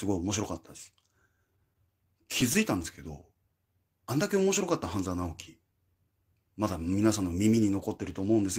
ごい面白かったです。気づいたんですけど、あんだけ面白かった半沢直樹。まだ皆さんの耳に残ってると思うんです